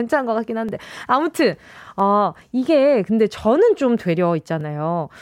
괜찮은 것 같긴 한데. 아무튼, 어, 이게, 근데 저는 좀 되려 있잖아요.